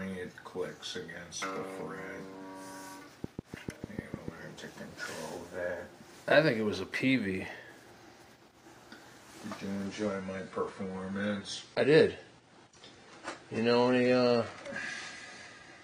it clicks against the fret. You learn to control that. I think it was a Peavey. Did you enjoy my performance? I did. You know any uh,